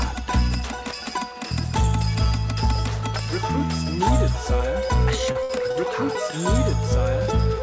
Recruits needed, sire. Recruits needed,